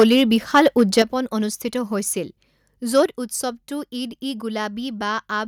হোলীৰ বিশাল উদযাপন অনুষ্ঠিত হৈছিল য'ত উৎসৱটো ঈদ ই গুলাবি বা আব